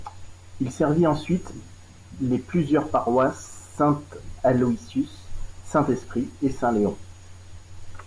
Il servit ensuite les plusieurs paroisses Saint-Aloysius, Saint-Esprit et Saint-Léon.